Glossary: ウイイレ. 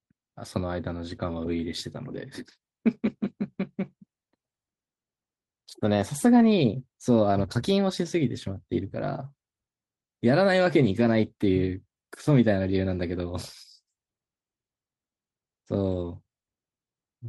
あその間の時間はウイイレしてたので。ちょっとね、さすがに、そう、あの、課金をしすぎてしまっているから、やらないわけにいかないっていう、クソみたいな理由なんだけど、そう。